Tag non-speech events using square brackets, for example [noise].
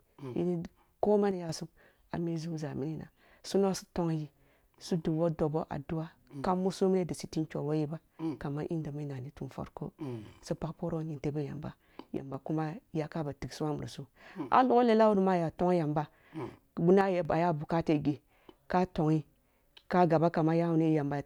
[unintelligible] ko man yasum ah mi nzumza mini na su nona su tong yi su [unintelligible] dobo addua kam musu mini ɗi si tig nkyol who yi ba kaman inda mu nna ni tun farko si pag poroh yong tebe yamba-yamba kuma yaka ba tig sum a muri sum ъa logha lela man aya tong yamba wuni mah aya pag bukate ghi ka tonghi ka gab muni yamba yete